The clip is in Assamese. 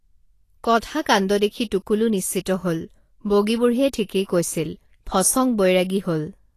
কথা কাণ্ড দেখি টুকুলু নিশ্চিত হল বগী বুঢ়ীয়ে ঠিকেই কৈছিল ফচং বৈৰাগী হল